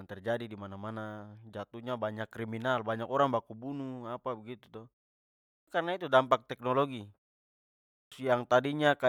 yang terjadi dimana-mana, jatuhnya banyak kriminal, banyak orang baku bunuh apa begitu to? karna itu dampak teknologi trus yang tadinya